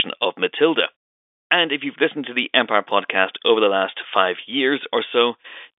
of Matilda. And if you've listened to the Empire podcast over the last five years or so,